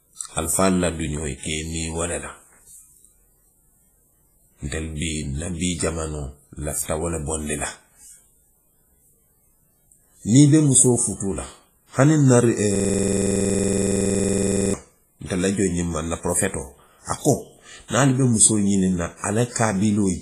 Alifaalu la duňoo ye, i ka i nii wo le la. Ntelu bi, nna bii jamaanoo, nlafita wo le bondi la. Niŋ i be mu, woo futuu la. hani nna rolii, ntelu la joŋ ňinmaa, nna porofetoo, a ko:niŋ ali be musoo ňiniŋ na. a la kaabiloo